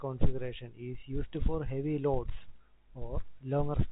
configuration is used for heavy loads or longer